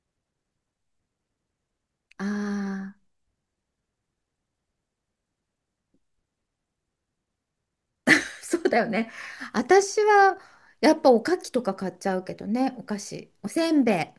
ああー そうだよね私はやっぱおかきとか買っちゃうけどねお菓子おせんべ